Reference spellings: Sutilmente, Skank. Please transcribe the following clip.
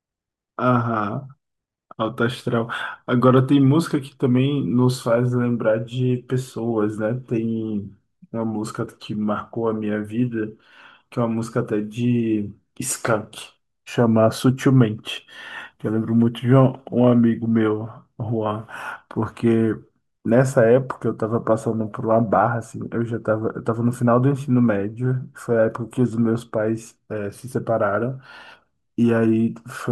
Aham. Alto astral. Agora tem música que também nos faz lembrar de pessoas, né? Tem uma música que marcou a minha vida, que é uma música até de Skank, chama Sutilmente. Que Eu lembro muito de um, um amigo meu, Juan, porque nessa época eu estava passando por uma barra, assim, eu já estava eu tava no final do ensino médio, foi a época que os meus pais eh, se separaram, e aí foi